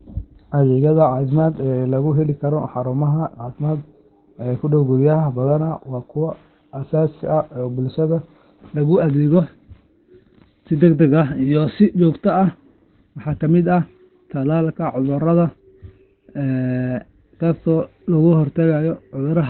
Adeegyada caafimaad ee laga heli karo xarumaha caafimaad ee ku dhow guryaha badanaa waa kuwa aasaasi ah oo bulshada loogu adeego si degdeg ah iyo si joogto ah. Waxaa ka mid ah tallaalka carruurta, kaasoo looga hortago cudurrada